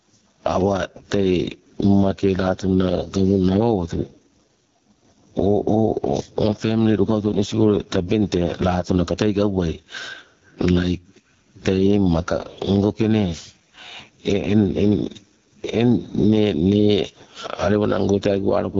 awa tei ummake latona gawungna awa owatu o family lukauto nisigo tabeng tee latonaka tei gauwai, like tei maka ungoke nee, eng inne alewanango teego aloko